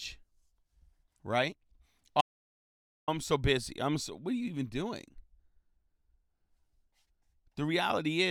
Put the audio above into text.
right? Oh, I'm so busy. I'm so. What are you even doing? The reality